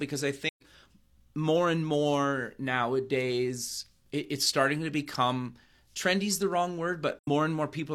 because I think more and more nowadays it, it's starting to become trendy's the wrong word but more and more people